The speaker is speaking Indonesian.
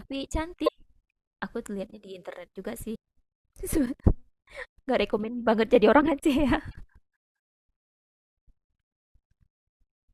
Tapi cantik. Aku lihatnya di internet juga sih. Gak rekomen banget jadi orang Aceh ya